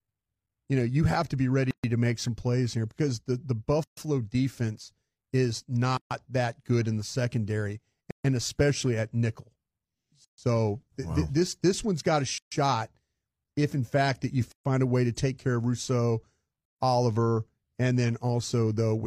You know, you have to be ready to make some plays here because the, the Buffalo defense – is not that good in the secondary, and especially at nickel. So th- wow. th- this this one's got a shot if, in fact, that you find a way to take care of Rousseau, Oliver, and then also though with